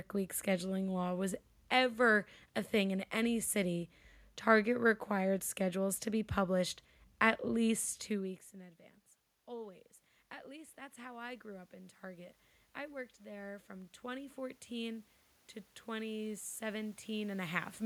Week scheduling law was ever a thing in any city, Target required schedules to be published at least two weeks in advance. Always. At least that's how I grew up in Target. I worked there from 2014 to 2017 and a half,